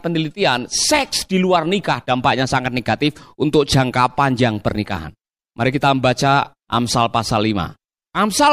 penelitian seks di luar nikah dampaknya sangat negatif untuk jangka panjang pernikahan. Mari kita membaca Amsal pasal 5. Amsal